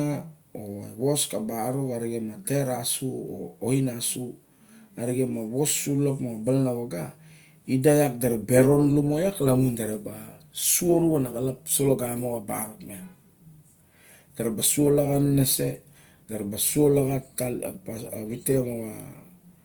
e vos kabarok arixen ma tet asu, ain asa, arixen maros sulap moxa balana waga ida iak da ra ba rup a naxalap so lagamo xa barok miang. Da ra ba suo laxa a nere se. Da ra ba sua laxa a vite moxa